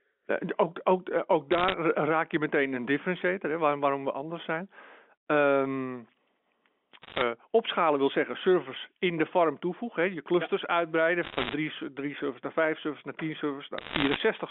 Ook, ook, ook daar raak je meteen een differentiator, hè, waarom we anders zijn. Ehm eh, opschalen wil zeggen servers in de farm toevoegen. Hè? Je clusters uitbreiden van drie, drie servers naar vijf servers, naar tien servers, naar 64